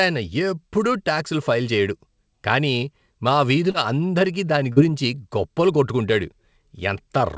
ఎప్పుడూ టాక్స్లు ఫైల్ చెయ్యడు కానీ మా వీధిలో అందరికి దాని గురించి గొప్పలు కొట్టుకుంటాడు. ఎంత